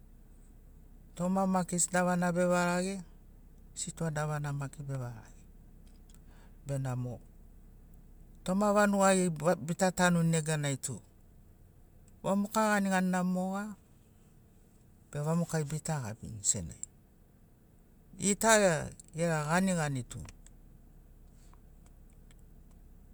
senagi